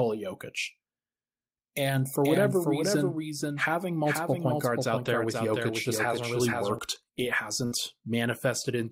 Jokic. And for whatever reason, having multiple point guards out there with Jokic just hasn't really worked. It hasn't manifested